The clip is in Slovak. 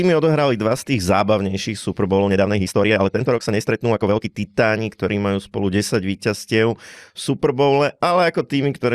týmy odohrali dva z tých zábavnejších Super Bowlov nedávnej histórie, ale tento rok sa nestretnú ako veľkí titáni, ktorí majú spolu 10 víťazstiev v Super Bowle, ale ako týmy, ktoré